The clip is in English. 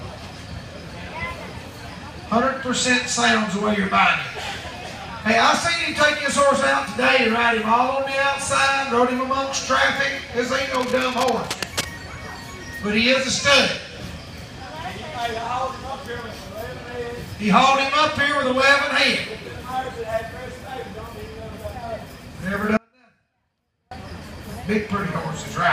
100% sounds the way you're buying it. Hey, I seen you take this horse out today and ride him all on the outside, rode him amongst traffic. This ain't no dumb horse. But he is a stud. He hauled him up here with 11 head. done Big pretty horses, right?